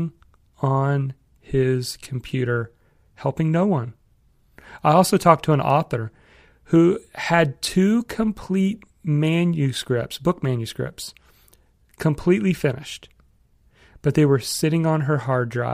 on his computer helping no one. I also talked to an author who had two complete manuscripts, book manuscripts, completely finished, but they were sitting on her hard